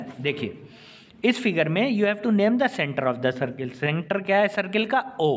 देखिए इस फिगर में you have to name the centre of the circle centre क्या है सर्किल का ओ